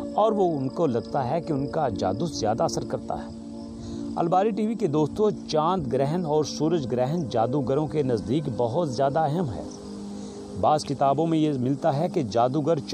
और वो उनको लगता है कि उनका जादू ज़्यादा असर करता है अलबारी टीवी के दोस्तों चांद ग्रहण और सूरज ग्रहण जादूगरों के नज़दीक बहुत ज़्यादा अहम है बाज़ किताबों में ये मिलता है कि जादूगर